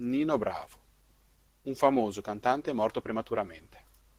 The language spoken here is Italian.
Nino Bravo, un famoso cantante morto prematuramente.